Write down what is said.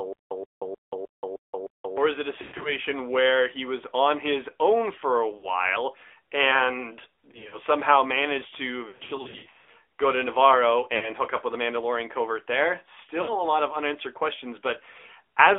Or is it a situation where he was on his own for a while and you know somehow managed to eventually go to Nevarro and hook up with the Mandalorian covert there. Still lot of unanswered questions, but as